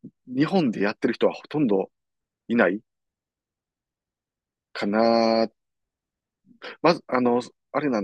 日本でやってる人はほとんどいないかな。まず、あの、あれなん